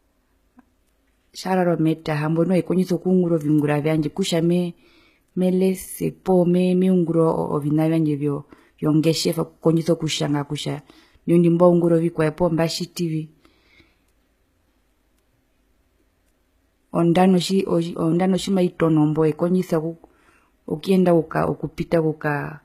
tjarara ometaha mbo noho ekondjisa okungura oviungura vyandje kutja mee melese poo mee me meungura ovina vyandje vyongetjeva kutja ndino ndi mbaungura ovikwae poo mbatjitivi ondano tji tji tjimaitono mbo ekondjisa okuyenda okupita